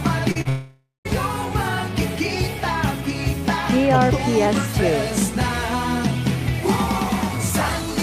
Dito tayo magkikita-kita DRPS2